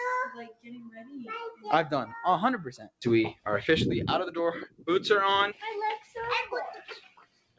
like, getting ready. I've done 100%. So we are officially out of the door. Boots are on. I look so